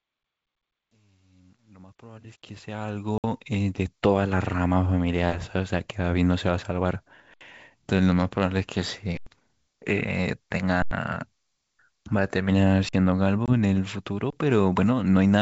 eh, lo más probable es que sea algo eh, de todas las ramas familiares, ¿sabes? O sea, que David no se va a salvar. Entonces, lo más probable es que sí eh, tenga, va a terminar siendo galvo en el futuro, pero bueno, no hay nada